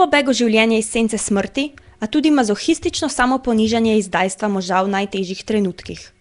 pobeg v življenje iz sence smrti, a tudi mazohistično samoponižanje izdajstva moža v najtežjih trenutkih.